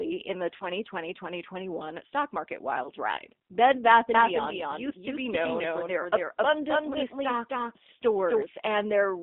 in the 2020-2021 stock market wild ride. Bed Bath & Beyond used to be known for their abundantly stocked stores and their